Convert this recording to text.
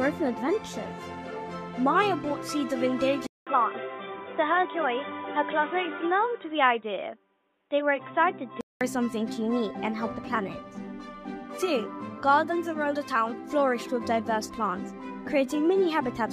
growth and adventures. Maya bought seeds of endangered plants. To her joy, her classmates loved the idea. They were excited to grow something unique and help the planet. 2. Gardens around the town flourished with diverse plants, creating mini habitats